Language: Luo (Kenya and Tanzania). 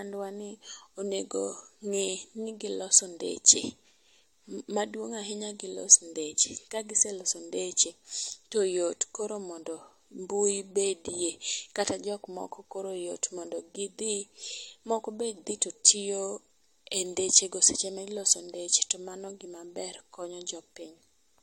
ni onego ng'i ni giloso ndeche. Maduong ahinya gilos ndeche ka giseloso ndeche to yot korr mondo mbui bedie kata jok moko koro yot mondo gidhi moko be dhi to tiyo e ndeche go seche miloso ndeche, to mano gima ber konyo jopiny.